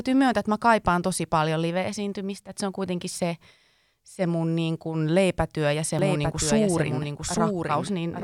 täytyy myöntää, että mä kaipaan tosi paljon live-esiintymistä. Että se on kuitenkin se, se mun niin kuin leipätyö ja se mun niin kuin suurin rakkaus. Niin,